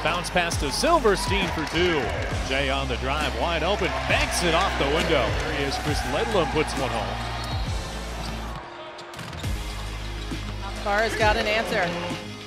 Bounce pass to Silverstein for two. Jay on the drive, wide open, banks it off the window. There he is, Chris Ledlum puts one home. Barr's got an answer.